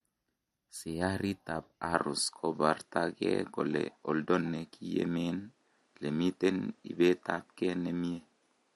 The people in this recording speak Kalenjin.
Syariit ab Aarows kobartakee ko oldo nekiyemen lemiten ibeet ab kee ne mie